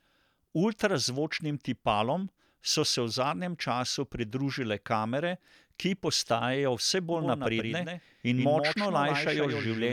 Ultrazvočnim tipalom so se v zadnjem času pridružile kamere, ki postajajo vse bolj napredne in močno lajšajo življenje